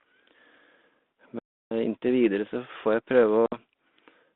inntil videre så får jeg prøve